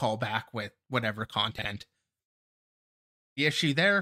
call back with whatever content. The issue there